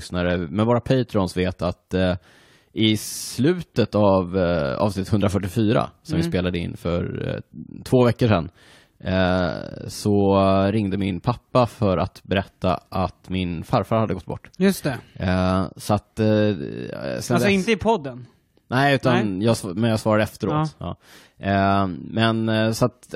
lyssnare, men våra patrons vet att eh, i slutet av eh, avsnitt 144, som mm. vi spelade in för eh, två veckor sedan, eh, så ringde min pappa för att berätta att min farfar hade gått bort. Just det. så att... alltså dess... inte i podden? Nej, utan Nej. Jag, men jag svarar efteråt. Ja. Ja. Eh, men eh, så att,